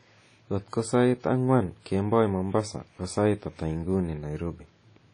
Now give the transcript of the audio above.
kotko sait ang'wan kemboi mombasa ko sait ata inguni nairobi